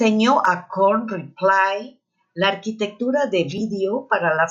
diseñó Acorn Replay, la arquitectura de vídeo para las